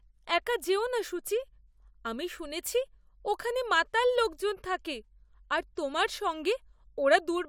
একা যেও না, সূচি। আমি শুনেছি ওখানে মাতাল লোকজন থাকে আর তোমার সঙ্গে ওরা